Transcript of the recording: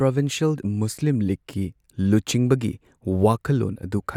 provincial Muslim ꯂꯤꯒꯀꯤ ꯂꯨꯆꯤꯡꯕꯒꯤ ꯋꯥꯈꯜꯂꯣꯟ ꯑꯗꯨ